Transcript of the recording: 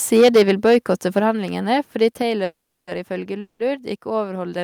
sier de vil boikotte forhandlingene fordi Taylor ifølge LURD ikke overholder